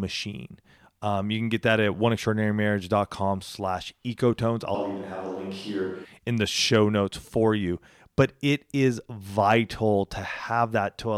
Machine. Um, you can get that at oneextraordinarymarriage.com slash ecotones. I'll even have a link here in the show notes for you. But it is vital to have that to